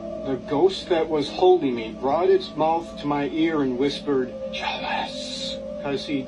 The ghost that was holding me brought its mouth to my ear and whispered, Jealous, because he